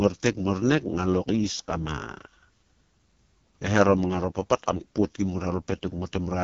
nguortek nguornek nga lo kais kama eharom ngaro papat kam kpoot kim nguaro lpetuk. Ngote mrua